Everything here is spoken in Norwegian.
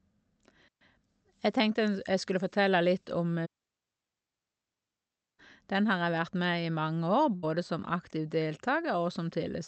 Jeg tenkte en jeg skulle fortelle litt om Den har jeg vært med i i mange år, både som aktiv deltager og som